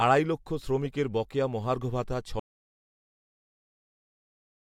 আড়াই লক্ষ শ্রমিকের বকেয়া মহার্ঘ ভাতা ছটি মালিকেরা